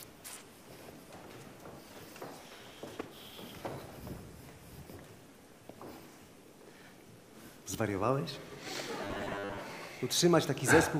Zwariowałeś? Utrzymać taki zespół